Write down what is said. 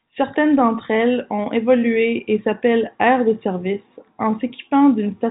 Certaines d'entre elles ont évolué et s'appellent aires de service, en s'équipant d'une